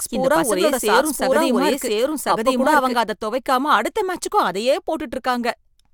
இந்த பசங்களோட சாக்ஸ் பூரா ஒரே சேரும் சகதியுமா இருக்கு, அப்பக் கூட அவங்க அதத் தொவைக்காம அடுத்த மேட்சுக்கும் அதையே போட்டுட்டு இருக்காங்க.